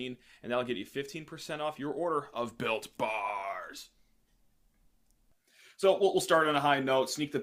and that'll get you 15% off your order of built bars. So we'll, start on a high note, sneak the